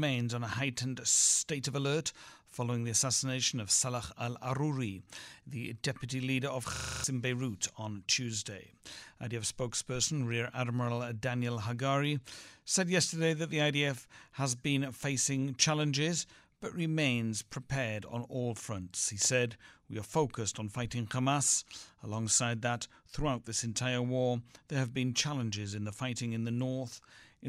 remains on a heightened state of alert following the assassination of Salah al Aruri, the deputy leader of Hamas in Beirut on Tuesday. IDF spokesperson Rear Admiral Daniel Hagari said yesterday that the IDF has been facing challenges but remains prepared on all fronts. He said, We are focused on fighting Hamas. Alongside that, throughout this entire war, there have been challenges in the fighting in the north, in